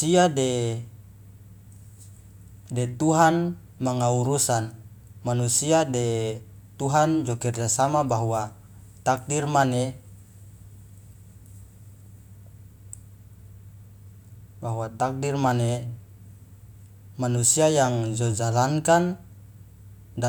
de tuhan manga urusan manusia de tuhan jo kerjasama bahwa takdir mane bahwa takdir mane manusia yang jo jalankan